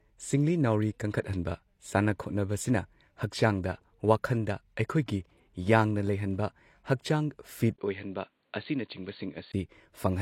ꯁꯤꯡꯂꯤ ꯅꯥꯎꯔꯤ ꯀꯪꯈꯠꯍꯟꯕ ꯁꯥꯟꯅ ꯈꯣꯠꯅꯕꯁꯤꯅ ꯍꯛꯆꯥꯡꯗ ꯋꯥꯈꯟꯗ ꯑꯈꯣꯏꯒꯤ ꯌꯥꯡꯅ ꯂꯩꯍꯟꯕ ꯍꯛꯆꯥꯡ ꯐꯤꯠ ꯑꯣꯏꯍꯟꯕ ꯑꯁꯤꯅꯆꯤꯡꯕꯁꯤꯡ ꯑꯁꯤ ꯐꯪꯍꯜꯂꯤ